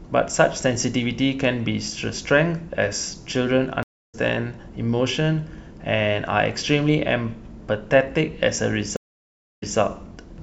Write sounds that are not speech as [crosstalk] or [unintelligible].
but such sensitivity can be [unintelligible] strength as children understand emotion and are extremely empathetic as a result